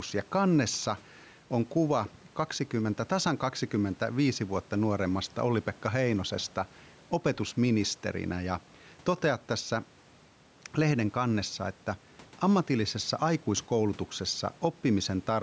ja kannessa on kuva 20, tasan 25 vuotta nuoremmasta Olli-Pekka Heinosesta opetusministerinä ja toteat tässä lehden kannessa, että ammatillisessa aikuiskoulutuksessa oppimisen